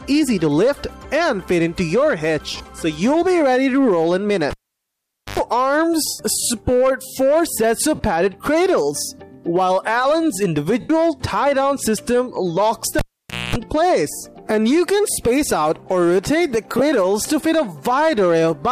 easy to lift and fit into your hitch, so you'll be ready to roll in minutes arms support four sets of padded cradles, while Allen's individual tie-down system locks the in place. And you can space out or rotate the cradles to fit a wide array of